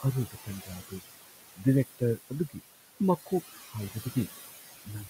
ꯑꯔꯣꯏꯕ ꯇꯟꯖꯥ ꯑꯗꯨ ꯗꯤꯔꯦꯛꯇꯔ ꯑꯗꯨꯒꯤ ꯃꯀꯣꯛ ꯍꯥꯏꯕꯗꯒꯤ